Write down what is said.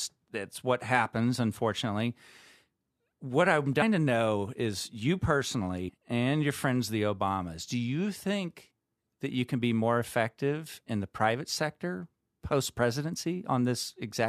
it's what happens unfortunately. What I'm dying to know is you personally and your friends the Obamas, do you think that you can be more effective in the private sector post presidency on this exact